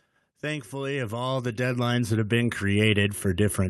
Thankfully, of all the deadlines that have been created for different